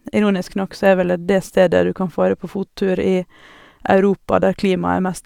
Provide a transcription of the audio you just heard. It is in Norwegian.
Ironisk nok så er vel det stedet du kan fare på fottur i Europa, der klimaet er mest